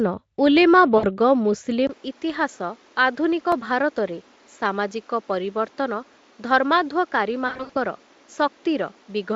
ଉଲେମା ବର୍ଗ ମୁସଲିମ୍‌ ଇତିହାସ ଆଧୁନିକ ଭାରତରେ ସାମାଜିକ ପରିବର୍ତ୍ତନ ଧର୍ମାଧ୍ୱକାରୀମାନଙ୍କର ଶକ୍ତିର